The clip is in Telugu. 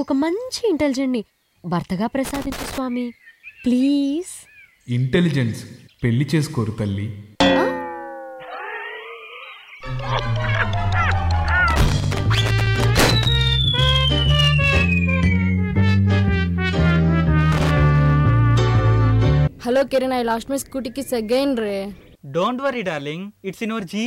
ఒక మంచి ఇంటెలిజెంట్ని భర్తగా ప్రసాదించు స్వామి ప్లీజ్ ఇంటెలిజెన్స్ పెళ్లి చేసుకోరు తల్లి hello Kiran I lost my scooty kiss again రే don't worry darling it's in your